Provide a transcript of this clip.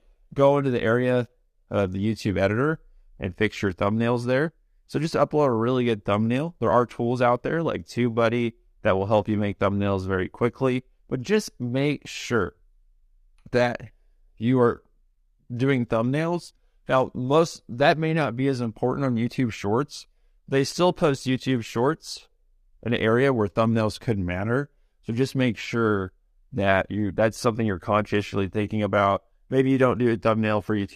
go into the area of the YouTube editor and fix your thumbnails there. So just upload a really good thumbnail. There are tools out there like TubeBuddy that will help you make thumbnails very quickly. But just make sure that you are doing thumbnails. Now, most that may not be as important on YouTube Shorts. They still post YouTube Shorts, an area where thumbnails could matter. So just make sure that you that's something you're consciously thinking about. Maybe you don't do a thumbnail for YouTube